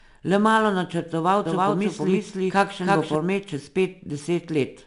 Le malo načrtovalcev pomisli, kakšen bo promet čez pet, deset let.